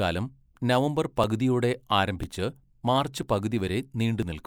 November പകുതിയോടെ ആരംഭിച്ച് March പകുതി വരെ നീണ്ടുനിൽക്കും.